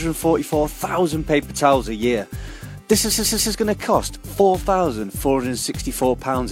744,000 paper towels a year. This is going to cost £4,464